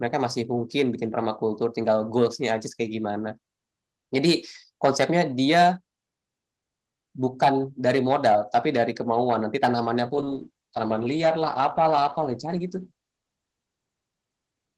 Mereka masih mungkin bikin permakultur, tinggal goalsnya aja kayak gimana. Jadi konsepnya dia bukan dari modal, tapi dari kemauan. Nanti tanamannya pun tanaman liar lah, apalah, apalah, cari gitu.